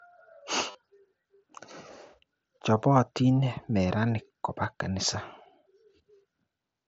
Chopotin meranik kopa kanisa.